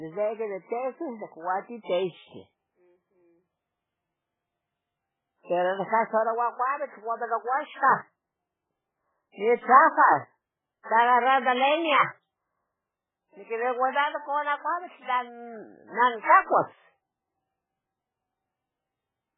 didequi ditesis dincouatiu teixtle, (aja) pero nicastaroua couitl uome nouaxcan…ruido nechahuah: "¡tada rato leña!" voces cuidado cana pouitl, ¿nah nitlacuas?.